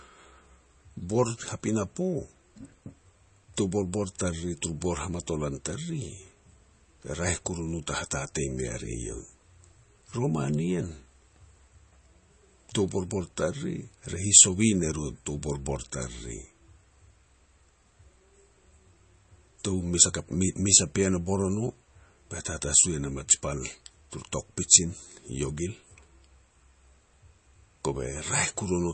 Bor ha pinapo, tou borbor tariri turu bor hamaton tariri, e raeh koru no ta hatatei me ri eiau. Roman ien, tou borbor tariri, ri hisovi ne ru a tou borbor i tariri. Tou mes a kap mes a pean e bor o no, bete hatasu e nam a ji pal turu tok pidgin i iogil. Kove raeh koru no